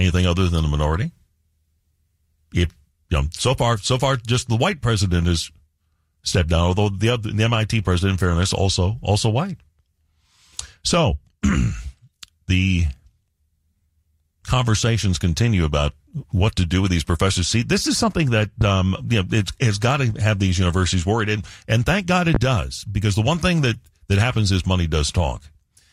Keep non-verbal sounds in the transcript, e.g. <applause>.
anything other than a minority? If you know, so far, so far, just the white president has stepped down. Although the the MIT president, in fairness, also also white. So <clears throat> the conversations continue about what to do with these professors. See, this is something that um, you know it has got to have these universities worried, and and thank God it does, because the one thing that that happens is money does talk,